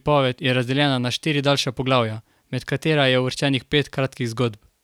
pripoved je razdeljena na štiri daljša poglavja, med katera je uvrščenih pet kratkih zgodb.